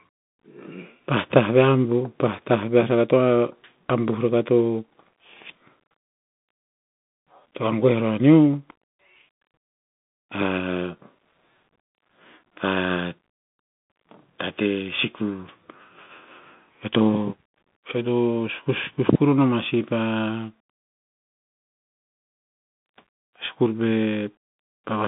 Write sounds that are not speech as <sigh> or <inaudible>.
Pah tah ve a abuh, pah ta viah raka to, abuh raka to, to agoeh ro- aneo, <hesitation> tate sikur. Eo to- eo to sku- skur o noma sih pah, skur pe, pa